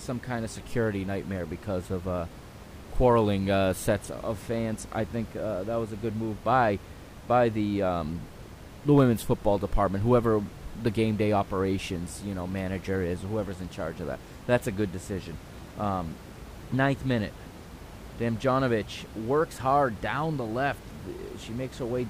some kind of security nightmare because of uh, quarreling uh, sets of fans. I think uh, that was a good move by by the um, the women's football department, whoever the game day operations you know manager is, whoever's in charge of that. That's a good decision. Um, ninth minute. Damjanovic works hard down the left. She makes her way